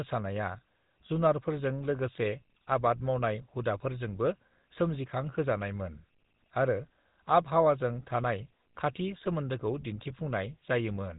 मोसानाया, जुनारफोरजों लोगोसे आबाद मावनाय हुदाफोरजोंबो सोमजिखांहोजानायमोन आरो आबहावाजों थानाय खाथि सोमोन्दोखौ दिन्थिफुंनाय जायोमोन।"